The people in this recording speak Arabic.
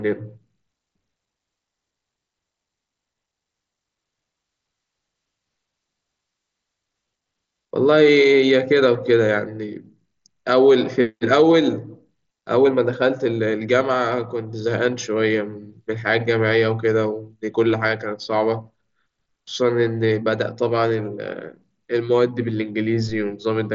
مننا والله هي كده وكده يعني أول في الأول أول ما دخلت ال- الجامعة كنت زهقان شوية من الحياة الجامعية وكده ودي كل حاجة كانت صعبة خصوصا إن بدأ طبعا ال- المواد بالإنجليزي ونظام